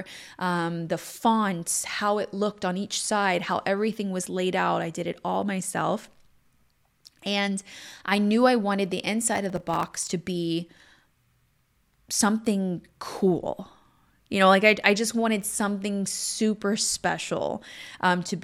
um, the fonts how it looked on each side how everything was laid out i did it all myself and i knew i wanted the inside of the box to be something cool you know like i, I just wanted something super special um, to